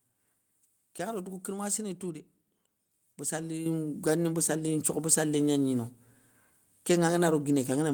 Kén ŋwakhati okounte kou kirmassi ni tou dé, bassali gani mbassali nthiokhe bassalé gnagni no kénŋa angana ro guiné ké angana gni